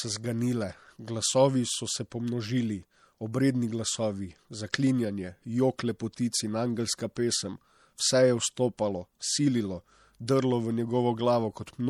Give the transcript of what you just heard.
se zganile, glasovi so se pomnožili, obredni glasovi, zaklinjanje, jok lepotic in angelska pesem, vse je vstopalo, sililo, drlo v njegovo glavo kot